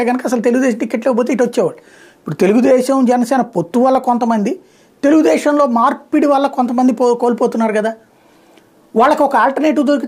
కనుక అసలు తెలుగుదేశం టికెట్లో పోతే ఇటు వచ్చేవాళ్ళు ఇప్పుడు తెలుగుదేశం జనసేన పొత్తు వల్ల కొంతమంది తెలుగుదేశంలో మార్పిడి వల్ల కొంతమంది పో కోల్పోతున్నారు కదా వాళ్ళకి ఒక ఆల్టర్నేటివ్ దొరికితే